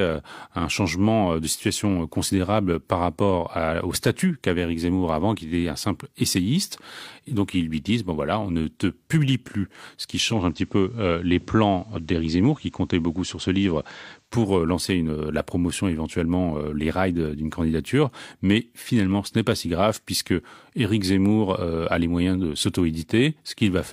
euh, un changement euh, de situation euh, considérable par rapport au statut qu'avait Eric Zemmour avant, qu'il était un simple essayiste. Et donc ils lui disent, bon voilà, on ne te publie plus, ce qui change un petit peu les plans d'Eric Zemmour, qui comptait beaucoup sur ce livre pour lancer la promotion éventuellement, les rides d'une candidature. Mais finalement, ce n'est pas si grave, puisque Eric Zemmour a les moyens de s'auto-éditer, ce qu'il va